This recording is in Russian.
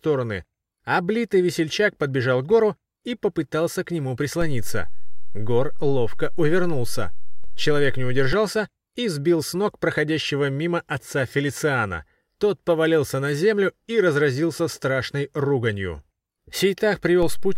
стороны. Облитый весельчак подбежал к гору и попытался к нему прислониться. Гор ловко увернулся. Человек не удержался и сбил с ног проходящего мимо отца Фелициана — тот повалился на землю и разразился страшной руганью. Сейтах привел спутников